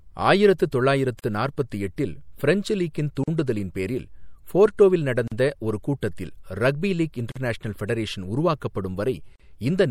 ஆயிரத்து தொள்ளாயிரத்து நாற்பத்து எட்டில் ஃப்ரெஞ்ச் லீக்கின் தூண்டுதலின் பேரில், போர்டோவில் நடந்த ஒரு கூட்டத்தில் ரக்பி லீக் இன்டர்நேஷனல் ஃபெடரேஷன் உருவாக்கப்படும் வரை இந்த